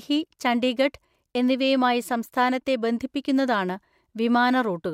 ചണ്ഡീഗഢ് എന്നിവയുമായി സംസ്ഥാനത്തെ ബന്ധിപ്പിക്കുന്നതാണ് വിമാന റൂട്ടുകൾ.